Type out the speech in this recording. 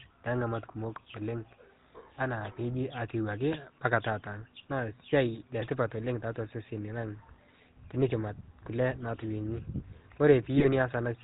kat kumok oooleng anaa pee eji ketiu ake yie mpaka taata. Siai etipat oooleng tiatua sesn lang tenikimat kule natiu ji, ore piiyio nias ena